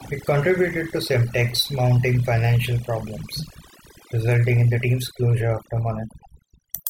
It contributed to Simtek's mounting financial problems, resulting in the team's closure after Monaco.